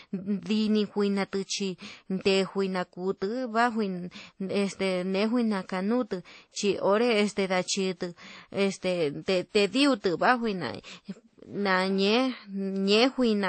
ndini nguina tuchii ndenjuina kutuu vanjuin, este nejuina kanutu chí onre ndete ndachito este detediutu njuajuina nañe'e ñe njuina